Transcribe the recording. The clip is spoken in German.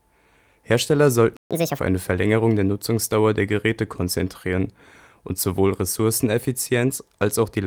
Hersteller sollten sich auf eine Verlängerung der Nutzungsdauer der Geräte konzentrieren und sowohl Ressourceneffizienz als auch die